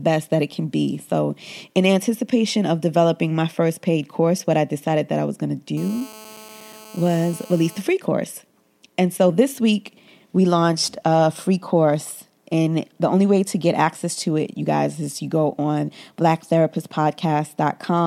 best that it can be. So, in anticipation of developing my first paid course, what I decided that I was going to do was release the free course. And so this week, we launched a free course and the only way to get access to it, you guys, is you go on blacktherapistpodcast.com